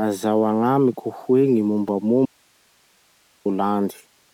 Lazao agnamiko hoe gny mombamomba Holandy?